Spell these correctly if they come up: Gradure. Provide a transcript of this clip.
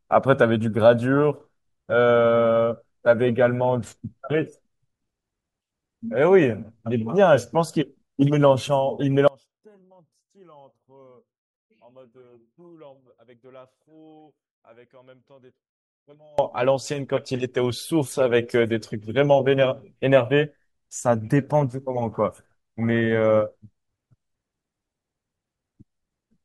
Après, tu avais du Gradure. Euh, tu avais également du... Eh oui, il est bien. Je pense qu'il il mélange, en- il mélange vraiment à l'ancienne quand il était aux sources, avec euh, des trucs vraiment vénère- énervés. Ça dépend du moment, quoi. Mais euh,